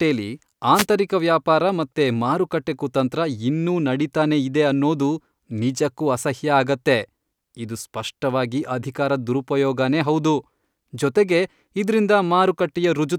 ಆಂತರಿಕ ವ್ಯಾಪಾರ ಮತ್ತೆ ಮಾರುಕಟ್ಟೆ ಕುತಂತ್ರ ಇನ್ನೂ ನಡೀತಾನೇ ಇದೆ ಅನ್ನೋದು ನಿಜಕ್ಕೂ ಅಸಹ್ಯ ಆಗತ್ತೆ. ಇದು ಸ್ಪಷ್ಟವಾಗಿ ಅಧಿಕಾರದ್ ದುರುಪಯೋಗನೇ ಹೌದು.. ಜೊತೆಗೆ ಇದ್ರಿಂದ ಮಾರುಕಟ್ಟೆಯ